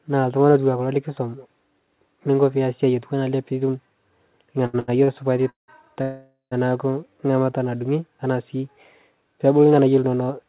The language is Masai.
naa ltungana kuloo likisom ninkoo pias siai otuwana alee piitum lghanayo supati tanaaku ngamata nadungi tanaa sii peebulu lghanayo linono